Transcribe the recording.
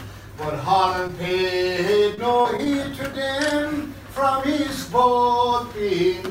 But Holland paid no heed to them from his boat